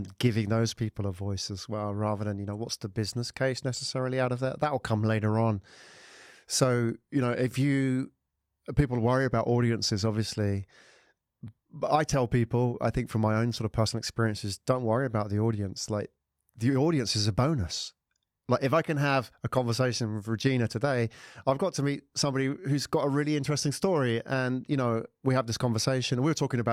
and giving those people a voice as well, rather than, you know, what's the business case necessarily out of that? That'll come later on. So, you know, if you, people worry about audiences, obviously. But I tell people, I think from my own sort of personal experiences, don't worry about the audience. Like, the audience is a bonus. Like, if I can have a conversation with Regina today, I've got to meet somebody who's got a really interesting story. And, you know, we have this conversation. We were talking about